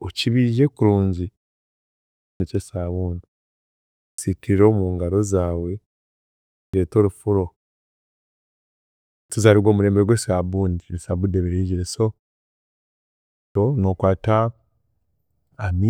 okibiije kurungi ky'esaabundi then orakisitirira omungaro zaawe, nikireeta orufuro, tuzaarigwe omu murembe gw'esaabuuni, esaabuuni ebiire yiijire so nookwata amiizi,